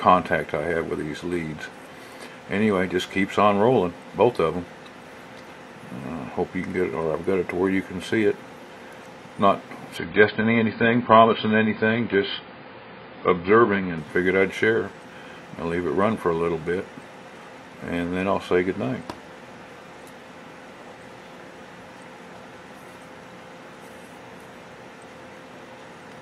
contact I have with these leads. Anyway, just keeps on rolling, both of them uh, hope you can get it, or I've got it to where you can see it. Not suggesting anything, promising anything, just observing and figured I'd share. I'll leave it run for a little bit, and then I'll say goodnight.